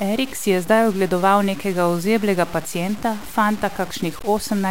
Erik si je zdaj ogledoval nekega ozeblega pacienta, fanta kakšnih osemnajstih